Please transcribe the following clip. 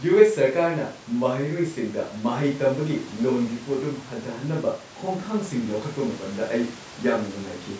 U. S. ꯁꯔꯀꯥꯔꯅ ꯃꯍꯩꯔꯣꯏꯁꯤꯡꯗ ꯃꯍꯩ ꯇꯝꯕꯒꯤ ꯂꯣꯟꯒꯤ ꯄꯣꯠꯂꯨꯝ ꯍꯟꯊꯍꯟꯅꯕ ꯈꯣꯡꯊꯥꯡꯁꯤꯡ ꯂꯧꯈꯠꯄ ꯃꯇꯝꯗ ꯑꯩ ꯌꯥꯝꯅ ꯅꯨꯡꯉꯥꯏꯈꯤ꯫